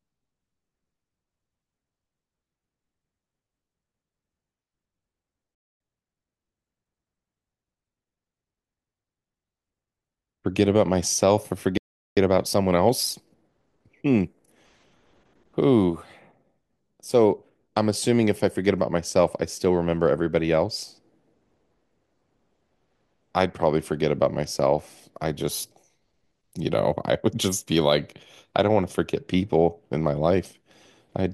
forget about myself or forget about someone else. Hmm. Ooh. So I'm assuming if I forget about myself, I still remember everybody else. I'd probably forget about myself. I just, you know, I would just be like, I don't want to forget people in my life. I'd